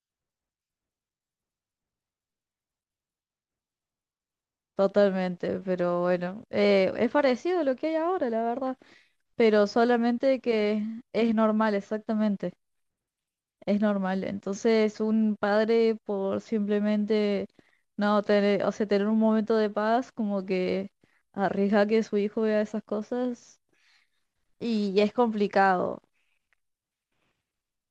totalmente. Pero bueno, eh, es parecido a lo que hay ahora, la verdad. pero solamente que es normal, exactamente, es normal. Entonces, un padre por simplemente no tener, o sea, tener un momento de paz, como que arriesga que su hijo vea esas cosas y es complicado,